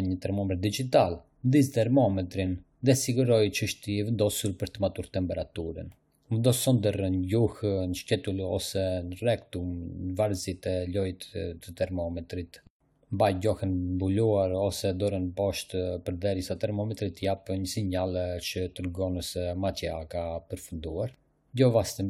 një termometër digjital, ndiz termometrin dhe sigurohu që është i vendosur për të matur temperaturën. Vendos sondën nën gjuhë, në sqetull ose në rektum, në varësi të llojit të termometrit. Mbaj gojën mbyllur ose dorën poshtë deri sa termometri të japë një sinjal që tregon se matja ka përfunduar. Djovas